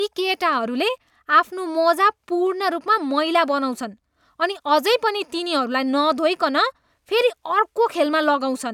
यी केटाहरूले आफ्नो मोजा पूर्ण रूपमा मैला बनाउँछन् अनि अझै पनि तिनीहरूलाई नधोइकन फेरि अर्को खेलमा लगाउँछन्।